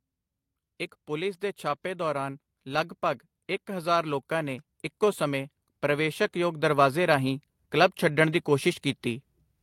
ਇੱਕ ਪੁਲਿਸ ਦੇ ਛਾਪੇ ਦੌਰਾਨ ਲਗਭਗ ਇਕ ਹਜ਼ਾਰ ਲੋਕਾਂ ਨੇ ਇੱਕੋ ਸਮੇਂ ਪ੍ਰਵੇਸ਼ਕਯੋਗ ਦਰਵਾਜ਼ੇ ਰਾਹੀਂ ਕਲੱਬ ਛੱਡਣ ਦੀ ਕੋਸ਼ਿਸ਼ ਕੀਤੀ।